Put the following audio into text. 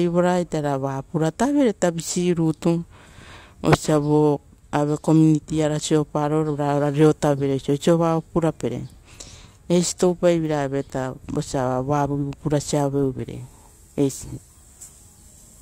ra va purata-vereita visi rutu. Oiso vo uruiara soparo ra ora reo tavere oisovao purapere. Eisi toupaiveiraita vosia oavivu purasa aveuvere.